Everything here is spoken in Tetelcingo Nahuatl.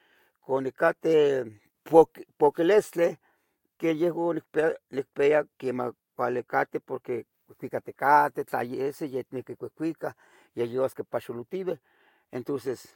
conicateh paquilistli, qu yehuan quipeyah quemah cuali cateh porque cateh paqueh tlayese ya cuicah porque paxialotiueh,